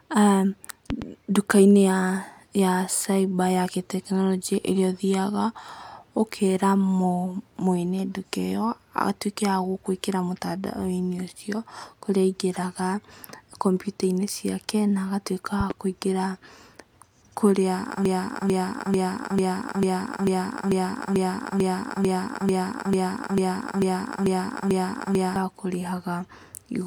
nduka-inĩ ya cyber ya gĩtekinoronjĩ ĩrĩa ũthiaga ũkera mwene nduka-inĩ ĩyo atuĩke wa gũgũikĩra mũtandao-inĩ ũcio, kũrĩa aingĩraga kompiuta-inĩ ciake na agatuĩka wa kũingĩra, kũrĩa, wakũrihaga